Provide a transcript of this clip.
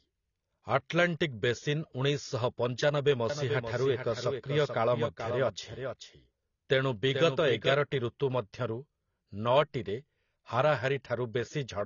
Atlantic basin ଉଣେଇଶ ଶହ ପଞ୍ଚାନବେ ମସିହାଠାରୁ ଏକ ସକ୍ରିୟ କାଳ ମଧ୍ୟରେ ଅଛି, ତେଣୁ ବିଗତ ଏଗାରଟି ଋତୁ ମଧ୍ୟରୁ ନଅଟିରେ ହାରାହାରି ଠାରୁ ବେଶୀ ଝଡ଼